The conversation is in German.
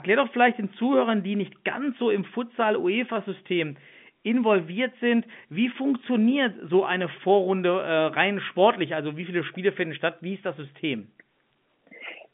Erklär doch vielleicht den Zuhörern, die nicht ganz so im Futsal-UEFA-System involviert sind, wie funktioniert so eine Vorrunde äh, rein sportlich? Also wie viele Spiele finden statt? Wie ist das System?